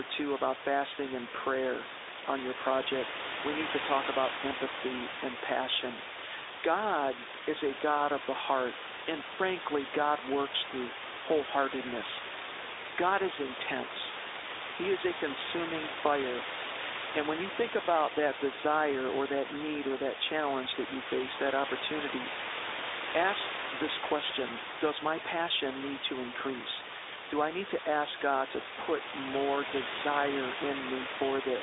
two about fasting and prayer on your project, we need to talk about empathy and passion. God is a God of the heart, and frankly, God works through wholeheartedness. God is intense. He is a consuming fire. And when you think about that desire or that need or that challenge that you face, that opportunity, ask this question Does my passion need to increase? Do I need to ask God to put more desire in me for this?